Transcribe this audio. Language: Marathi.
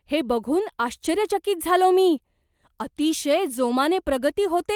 हे बघून आश्चर्यचकित झालो मी. अतिशय जोमाने प्रगती होतेय